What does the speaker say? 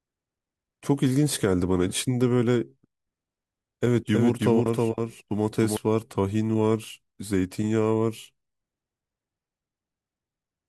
Çok ilginç geldi bana. İçinde böyle evet yumurta var, domates var, tahin var, zeytinyağı var.